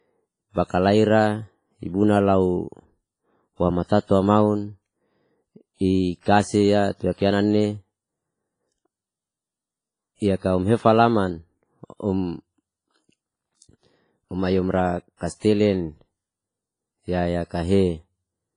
Bakalai ra ibuna lau wama tata maun i kase ya tu yak ya ne ya kaum hefalaman om ommayombrak kastilin ya ya kahe